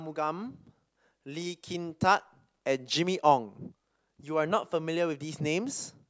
Sanmugam Lee Kin Tat and Jimmy Ong you are not familiar with these names